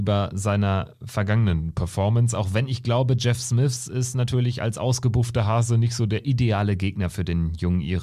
gegenüber seiner vergangenen Performance, auch wenn ich glaube, Jeff Smiths ist natürlich als ausgebuffter Hase nicht so der ideale Gegner für den jungen Iren.